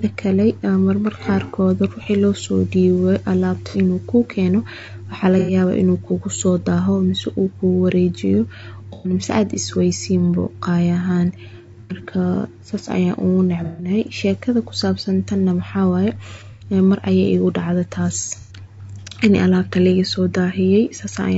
qaar waxaa laga yaaba inuu kugu soo daaho, shekada ku sabsan waxaa waye mar ayeey igu dacde in alaabta liiga soo dahiye saan